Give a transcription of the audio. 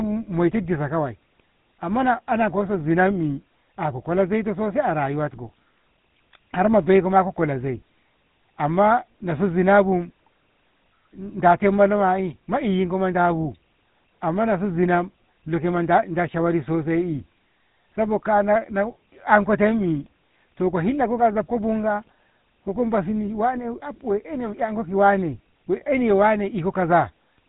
moiti disa kawai amma na anonko so zinammi ko kola zaito sosai rayuwatko harma bekoma a kwala zaito amma so zinabu datai malo ma'i maiyinkoma dabu amma naso zina loke dalo da da shawari sosai ei saboka'a na ankotemmi ko inɗa kika zafkobunga goko basinni wane af wai eni mu 'yanko ki wane, wai eni wane ko kaza